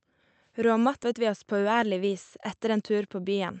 Råmaterialet skaffet vi oss på uærlig vis etter en tur på byen,